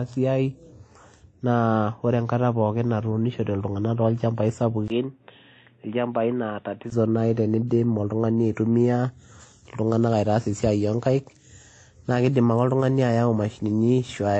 siai naa ore enkataa pookin natunishote ilntunganak to ilchambai sapukin loshii naa tatizo naaji teniremii ilntunganak naa kidim ake